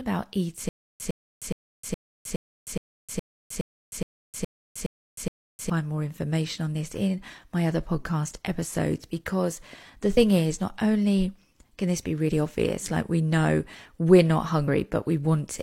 about eating find more information on this in my other podcast episodes. Because the thing is, not only can this be really obvious, like we know we're not hungry, but we want to